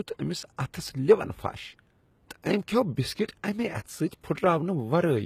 أمس اتھس لٮ۪ون پھش، تہٕ أمۍ کھیوٚو بسکٹ امی اتھ سۭتۍ پھٔٹراونہٕ ورٲے۔